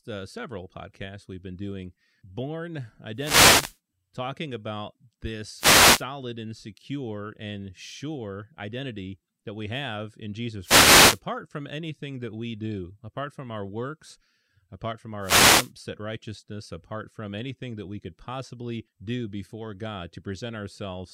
uh, several podcasts, we've been doing Born Identity, talking about this solid and secure and sure identity that we have in Jesus Christ, apart from anything that we do, apart from our works, apart from our attempts at righteousness, apart from anything that we could possibly do before God to present ourselves